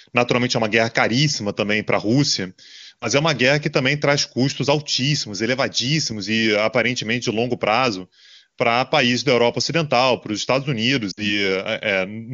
Naturalmente é uma guerra caríssima também para a Rússia, mas é uma guerra que também traz custos altíssimos, elevadíssimos e aparentemente de longo prazo para países da Europa Ocidental, para os Estados Unidos e, é, é, no